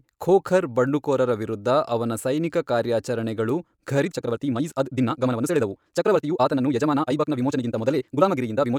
ಖೋಖರ್ ಬಂಡುಕೋರರ ವಿರುದ್ಧದ ಅವನ ಸೈನಿಕ ಕಾರ್ಯಾಚರಣೆಗಳು, ಘುರಿದ್ ಚಕ್ರವರ್ತಿ ಮುಯಿಜ್ ಅದ್ ದಿನ್ನ ಗಮನವನ್ನು ಸೆಳೆದವು, ಚಕ್ರವರ್ತಿಯು ಆತನನ್ನು ಯಜಮಾನ ಐಬಕ್ನ ವಿಮೋಚನೆಗಿಂತ ಮೊದಲೇ ಗುಲಾಮಗಿರಿಯಿಂದ